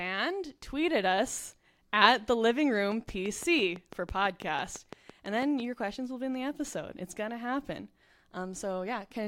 band, tweet at us at the Living Room PC for podcast, and then your questions will be in the episode. It's gonna happen. Um, so yeah, can